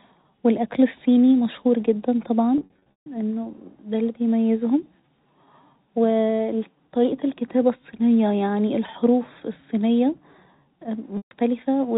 و الأكل الصيني مشهور جدا طبعا لأنه ده اللي بيميزهم و طريقة الكتابة الصينية يعني الحروف الصينية مختلفة و